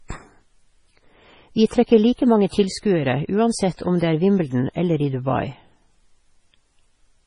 Vi trekker like mange tilskuere uansett om det er Wimbledon eller i Dubai.